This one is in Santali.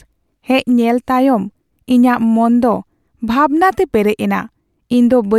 ᱦᱮᱡ ᱧᱮᱞ ᱛᱟᱭᱚᱢ, ᱤᱧᱟᱹᱜ ᱢᱚᱱ ᱫᱚ ᱵᱷᱟᱵᱽᱱᱟ ᱛᱮ ᱯᱮᱨᱮᱪ ᱮᱱᱟ ᱾ ᱤᱧ ᱫᱚ